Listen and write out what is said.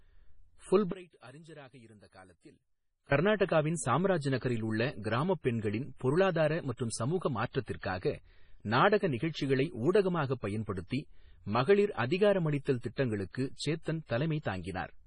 Fulbright அறிஞராக இருந்த காலத்தில், கர்நாடகாவின் சாம்ராஜ்நகரில் உள்ள கிராம பெண்களின் பொருளாதார மற்றும் சமூக மாற்றத்திற்காக நாடக நிகழ்ச்சிகளை ஊடகமாக பயன்படுத்தி மகளிர் அதிகாரமளித்தல் திட்டங்களுக்கு சேத்தன் தலைமை தாங்கினார்.